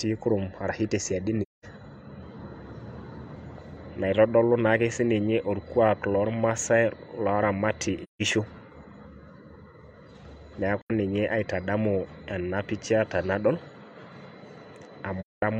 tii kurum ashu tesiadi niche, naitodoli naa ake siniche orkuaak loo irmaasai loramati inkishu neeku ninye aitadamu enapicha te nadol amu adamu